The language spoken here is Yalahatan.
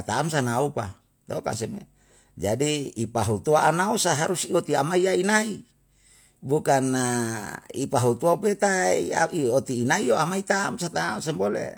tam sa naopa, to? Ka se me? Jadi, ipahutua anao saharus iyoti amaiya inai bukan ipahutue puta ito inai yo amai tam sa tam seng boleh,